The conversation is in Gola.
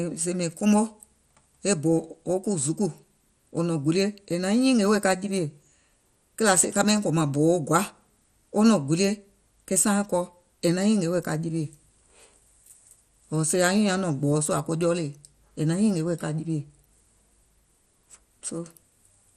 sèè mìŋ komo e bò kùzukù wò nɔ̀ŋ gulie, è naŋ nyìngè wèè ka jiwiè. Kìlà sèè ka ɓèìŋ kòmȧŋ e bò wo gɔa, wo nɔ̀ŋ gulie ke saaȧŋ kɔɔ, è naŋ nyìngè wèè ka jiwiè, ɔ̀ɔ̀ sèè anyùùŋ nyaŋ aŋ nɔ̀ɔ̀ŋ gbɔ̀ɔ̀ sùà ko jɔɔlèe, è naŋ nyìngè wèè ka jiwiè. So